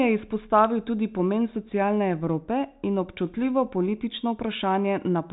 je izpostavil tudi pomen socialne Evrope in občutljivo politično vprašanje